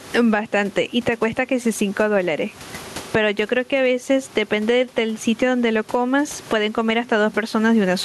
bastante, y te cuesta que si 5 dólares. pero yo creo que a veces, depende del del sitio donde lo comas, pueden comer hasta dos personas de una